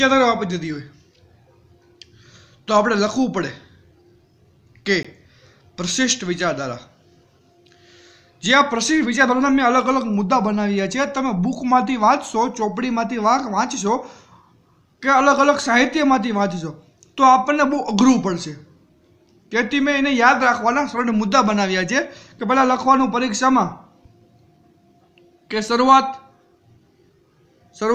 વિચારધારાઓ આપી દીધી હોય તો આપણે લખવું પડે કે પ્રશિષ્ટ વિચારધારા જે આ પ્રસિદ્ધ વિચારધારાના મેં અલગ અલગ મુદ્દા બનાવ્યા છે તમે બુકમાંથી વાંચશો ચોપડીમાંથી વાંક વાંચશો કે અલગ અલગ સાહિત્યમાંથી વાંચશો તો આપણને બહુ અઘરું પડશે તેથી મેં એને યાદ રાખવાના સરળ મુદ્દા બનાવ્યા છે કે પહેલાં લખવાનું પરીક્ષામાં કે શરૂઆત શરૂઆત